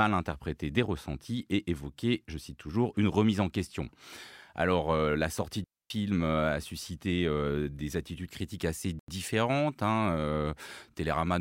interprété des ressentis et évoqué, je cite toujours, une remise en question. Alors, euh, la sortie film euh, a suscité euh, des attitudes critiques assez différentes. Hein, Télérama